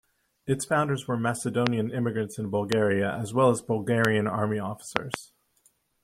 Its founders were Macedonian immigrants in Bulgaria as well as Bulgarian army officers.